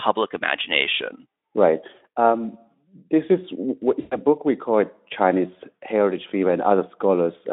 public imagination? Right. Um, this is book we call it Chinese heritage fever, and other scholars